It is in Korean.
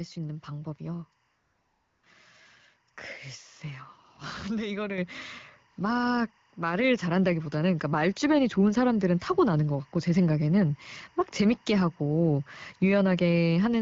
수 있는 방법이요. 글쎄요. 근데 이거를 막 말을 잘한다기보다는 그니까말 주변이 좋은 사람들은 타고 나는 것 같고 제 생각에는 막 재밌게 하고 유연하게 하는